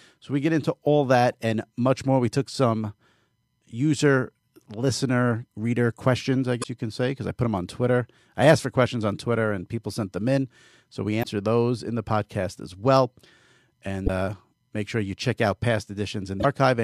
So we get into all that and much more. We took some user listener reader questions i guess you can say because i put them on twitter i asked for questions on twitter and people sent them in so we answer those in the podcast as well and uh, make sure you check out past editions in archive